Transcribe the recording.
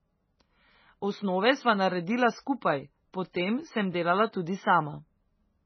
Osnove sva naredila skupaj, potem sem delala tudi sama.